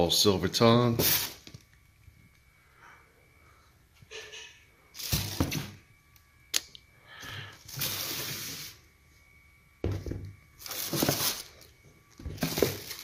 silver tongue.